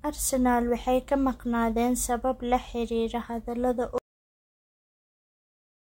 Arsenal waxay ka maqnaadeen sabab la xiriira hadallada